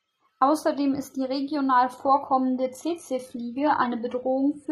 Außerdem ist die regional vorkommende Tsetsefliege eine Bedrohung für